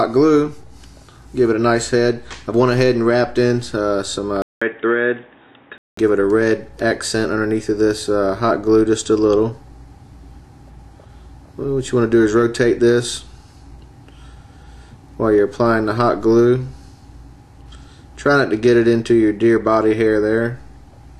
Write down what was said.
hot glue give it a nice head. I went ahead and wrapped in uh, some uh, red thread, kind of give it a red accent underneath of this uh, hot glue just a little. What you want to do is rotate this while you're applying the hot glue. Try not to get it into your deer body hair there.